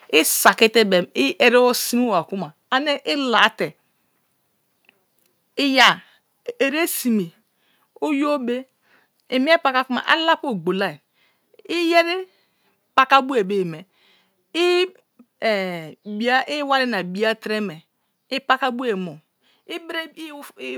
i satu te trebo sime wa kuma ane ila te iya étésine oyibo. be imie paka kuma alapu ogbolai iyen paka bio be ye me i mwan na bia tire me ipaka bue mo?